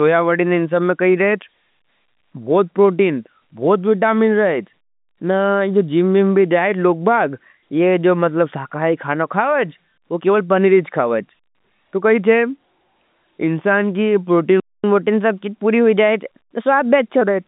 सोयावडी नहीं, इन सब में कही जाएच। बहुत प्रोटीन, बहुत विटामिन जाएच नहीं। जो जिम्मीं भी जाएच, लोगबाग, ये जो मतलब साकहारी खाना खावाँज वो केवल पनेलीज खावाँज। तो कही जाएच, इंसान की प्रोटीन, बोटिन सब की पूरी होई जाएच। स्वाप भी अच्छो जाएच,